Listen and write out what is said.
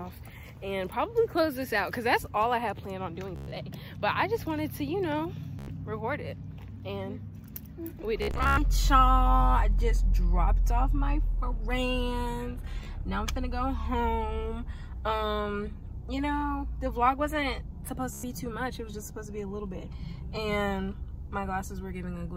off and probably close this out because that's all I had planned on doing today. But I just wanted to, you know, record it and we did Right, y'all. I just dropped off my friends. Now I'm gonna go home. Um, you know, the vlog wasn't supposed be too much. It was just supposed to be a little bit. And my glasses were giving a